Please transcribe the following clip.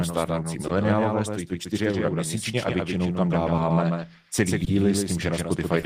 lomeno stárnoucí mileniálové. Stojí to 4 eura měsíčně a většinou tam dáváme celý díly s tím, že na Spotify